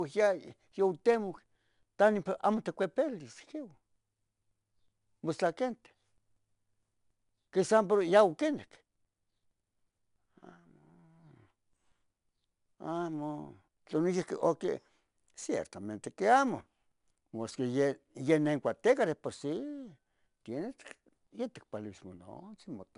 ya yoctemoc tamo, amo itcuipilis queu motztlaquentih, que san por yah oquinic, amo, amo tla, ciertamente que amo, mas que yeh neh in cuateca de por si, tien yeh tic, ye ticpaleuis monontzin